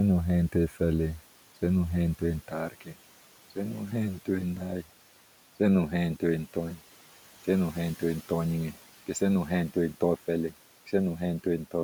nuhanəo afale, ke senu hanto antanke, sonu hanto an sonu hantu entɔɔ, sonu hantu entɔnyiŋ ke, sonu hante wɔfele, so nu hanto